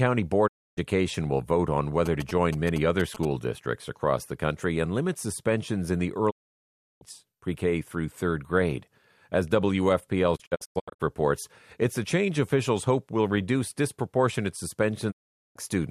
County Board Education will vote on whether to join many other school districts across the country and limit suspensions in the earliest grades, pre K through third grade. As WFPL's Jess Clark reports, it's a change officials hope will reduce disproportionate suspensions students